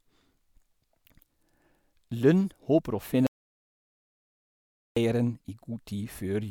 Lund håper å finne godterieieren i god tid før